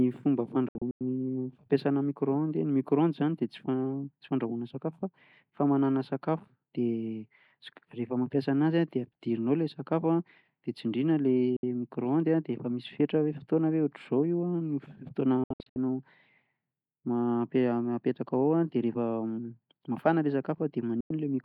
fomba fandrahoany fimpiasana micro ondy zany, ny micro ondy zany de tsy fandrahoana sakafo fa famanana sakafo, de sok- refa mampiasa anazy de ampidirina ao le sakafo a, de tsindrina le micro ondy a de efa misy fetra hoe fotoana hoe otran'izao io an no fotoana asainao mampe- apetakao ao de refa mafana le sakafo a de maneno le micro